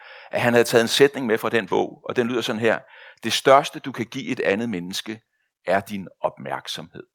at han havde taget en sætning med fra den bog, og den lyder sådan her. Det største, du kan give et andet menneske, er din opmærksomhed.